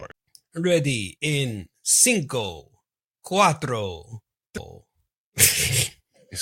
Ready in cinco, cuatro, uno. Skip